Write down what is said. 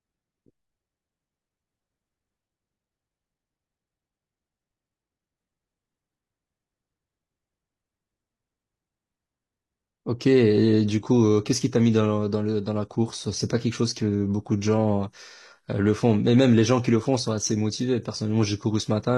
Ok, et du coup, euh, qu'est-ce qui t'a mis dans, le- dans le, dans la course? C'est pas quelque chose que beaucoup de gens euh, le font, mais même les gens qui le font sont assez motivés. Personnellement, j'ai couru ce matin,